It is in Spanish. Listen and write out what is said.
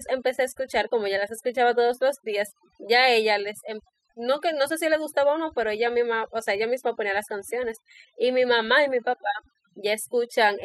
empecé a escuchar, como ya las escuchaba todos los días, ya ella les, em- no que no sé si le gustaba o no, pero ella misma, o sea, ella misma ponía las canciones y mi mamá y mi papá ya escuchan